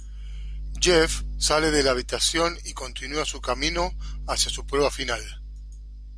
Jeff sale de la habitación y continua su camino hacia su prueba final.